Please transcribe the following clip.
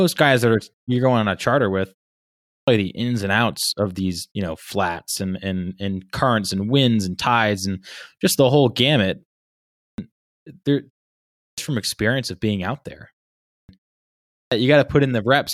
most guys that are you're going on a charter with, you the ins and outs of these, you know, flats and and and currents and winds and tides and just the whole gamut. there just from experience of being out there. you gotta put in the reps,